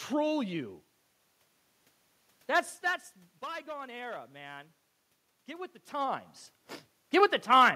control you. That's, that's bygone era, man. Get with the times. Get with the times,